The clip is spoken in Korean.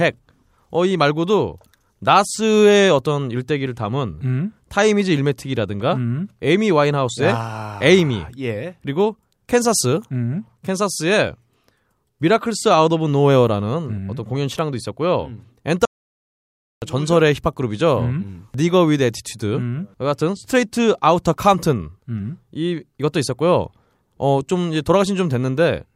핵 어이 말고도 나스의 어떤 일대기를 담은 음? 타이미즈 일메틱이라든가 음? 에이미 와인하우스의 야, 에이미 예. 그리고 캔사스 음? 캔사스의 미라클스 아웃 오브 노웨어라는 어떤 공연 실황도 있었고요. 음. 전설의 힙합 그룹이죠. 니거 위드 에티튜드 같은 스트레이트 아우터 카운튼이 이것도 있었고요. 어 좀 돌아가신 지좀 됐는데